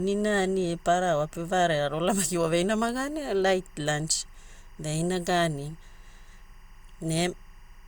morning na aniai paraoa pe va'araira waveaina maga anina light lunch veaina ga'anina. Ne